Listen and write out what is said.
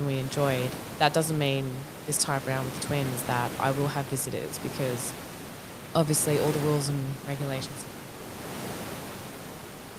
and we enjoyed. That doesn't mean this time around with the twins that I will have visitors because obviously all the rules and regulations have been lifted now and